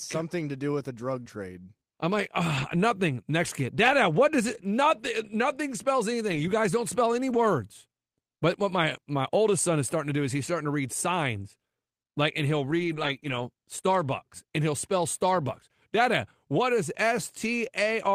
it's something to do with the drug trade. I'm like, nothing. Next kid, Dada, what does it? Nothing. Nothing spells anything. You guys don't spell any words. But what my my oldest son is starting to do is he's starting to read signs, like, and he'll read like you know Starbucks, and he'll spell Starbucks. Dada, what is S T A R?